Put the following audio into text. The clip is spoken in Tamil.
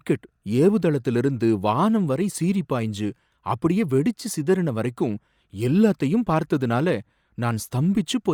ராக்கெட் ஏவுதளத்தில இருந்து வானம் வரை சீறிப் பாய்ஞ்சு அப்படியே வெடிச்சு சிதறுன வரைக்கும் எல்லாத்தையும் பார்த்ததுனால நான் ஸ்தம்பிச்சு